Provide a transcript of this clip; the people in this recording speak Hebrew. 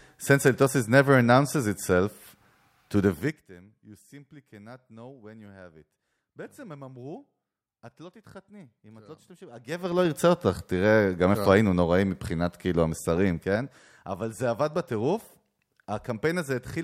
sense הליטוסיס never announces itself, to the victim, you simply cannot know when you have it. בעצם הם אמרו, את לא תתחתני, אם את לא כן. תשתמשי, הגבר לא ירצה אותך, תראה גם איפה כן. היינו נוראים מבחינת כאילו המסרים, כן? אבל זה עבד בטירוף, הקמפיין הזה התחיל